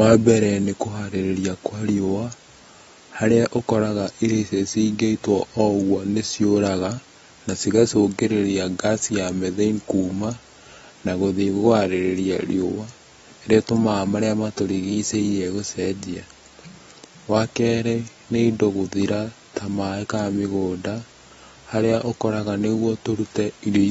Wambere nĩ kũharĩrĩria kwa riũa, harĩa ũkoraga irio icio cingĩitwo o ũguo nĩ ciũraga na cigacũngĩrĩria ngaci ya methane kuma na gũthiĩ kũharĩrĩria riũa, ĩrĩa ĩtũmaga marĩa matũrigicĩirie gũcenjia. Wa kerĩ nĩ indo gũthira ta maĩ kana mĩgũnda, harĩa ũkoraga nĩguo tũrute irio